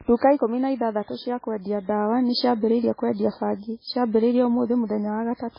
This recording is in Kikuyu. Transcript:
Duka ikũmi na ithathatũ cia kwendia daawa nĩ ciambĩrĩirie kwendia bangi. Ciambĩrĩirie ũmothĩ mũthenya wa gatatũ.